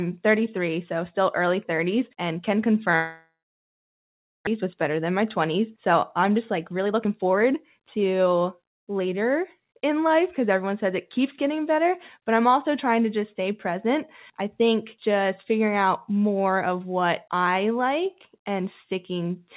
33, so still early 30s, and can confirm 30s was better than my 20s. So I'm just like really looking forward to later in life because everyone says it keeps getting better, but I'm also trying to just stay present. I think just figuring out more of what I like and sticking